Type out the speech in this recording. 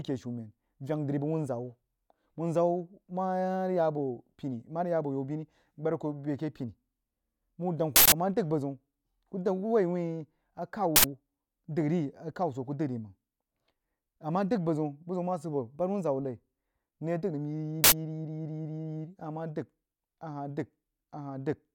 keh shuman veng dri bəg uhun zah wuh wuhnzah mah rig ya boh pini mah rig yaba yaibini gbad bəi keh pini muh dang kuh ame dəg buh zəun kuh dang wuin aku uhh dəgha rí akau soo kuh dəghi ri mang a mas dəg nəm yiri yiri yiri a hah mah dəg ahah dəg